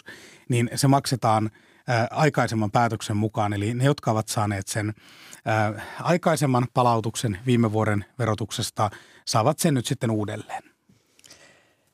niin se maksetaan aikaisemman päätöksen mukaan. Eli ne, jotka ovat saaneet sen aikaisemman palautuksen viime vuoden verotuksesta, saavat sen nyt sitten uudelleen.